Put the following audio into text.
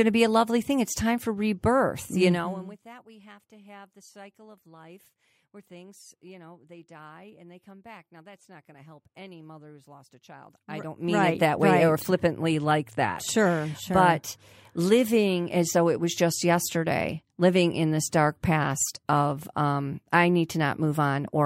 to be a lovely thing. It's time for rebirth, you mm-hmm. know, and mm-hmm. with that, we have to have the cycle of life where things, you know, they die and they come back. Now, that's not going to help any mother who's lost a child. I don't mean right, it that way right. or flippantly like that. Sure, sure. But living as though it was just yesterday living in this dark past of um, I need to not move on or